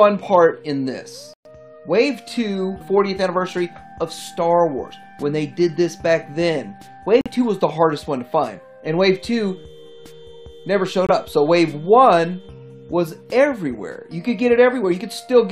part in this. Wave 2, 40th anniversary of Star Wars. When they did this back then, Wave 2 was the hardest one to find. And Wave 2 never showed up. So Wave 1 was everywhere. You could get it everywhere. You could still get